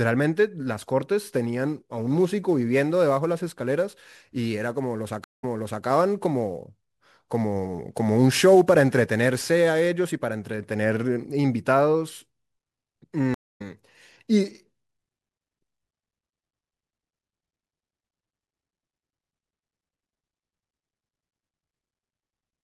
literalmente las cortes tenían a un músico viviendo debajo de las escaleras y era como lo sacaban como como como un show para entretenerse a ellos y para entretener invitados Mm, y